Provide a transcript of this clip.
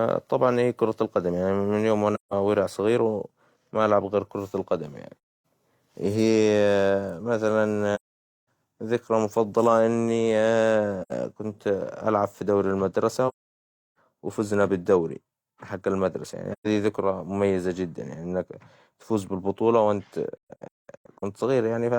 طبعاً هى كرة القدم من يوم أنا ورع صغير ما ألعب غير كرة القدم يعنى ، هى مثلاً ذكرى مفظلة إنى كنت العب فى دورى المدرسة وفزنا بالدورى حق المدرسة يعنى هذى ذكرى مميزة جداً يعنى إنك تفوز بالبطولة وانت صغير